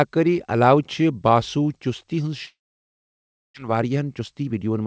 اداکٲری علاوٕ چھِ باسو چُستی ہنٛز چھٮ۪ن واریاہَن چُستی ویڈیوَن